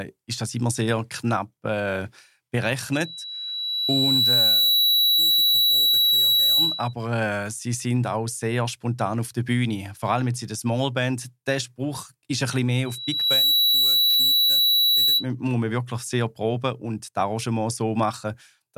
ist das immer sehr knapp äh, berechnet. Und äh, Musiker proben sehr gern, aber äh, sie sind auch sehr spontan auf der Bühne. Vor allem jetzt in der Small Band. Der Spruch ist ein bisschen mehr auf Big Band zugeschnitten, weil dort muss man wirklich sehr proben und das mal so machen,